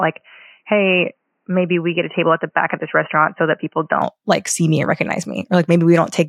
like, hey, maybe we get a table at the back of this restaurant so that people don't like see me and recognize me. Or like, maybe we don't take